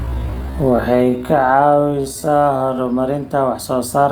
Waxay ka caawisaa horumarinta wax-soo-saarka